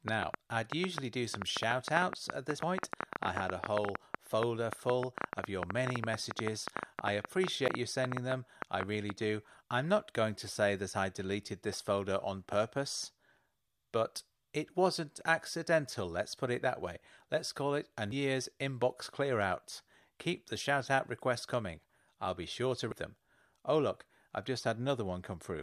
Now, I'd usually do some shout outs at this point. I had a whole folder full of your many messages. I appreciate you sending them, I really do. I'm not going to say that I deleted this folder on purpose, but it wasn't accidental, let's put it that way. Let's call it a Year's inbox clear out. Keep the shout out requests coming. I'll be sure to read them. Oh, look, I've just had another one come through.